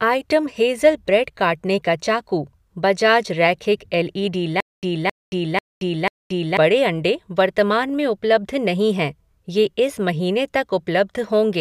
item Hazel bread काटने का चाकू, बजाज रैखिक एल ई डी बड़े अंडे वर्तमान में उपलब्ध नहीं हैं, ये इस महीने तक उपलब्ध होंगे